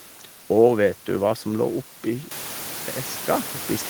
Og vet du hva som lå oppi ki eska oppi